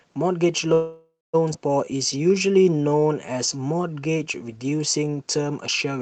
mortgage loan Singapore is usually known as mortgage reducing term assurance